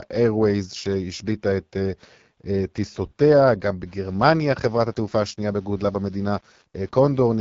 איירווייז שהשביתה את... Uh, אה, טיסותיה, גם בגרמניה חברת התעופה השנייה בגודלה במדינה, אה, קונדור,